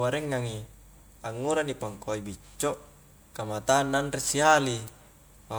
arengngang i angngura ni pangkuai bicco ka matanna anre sihali a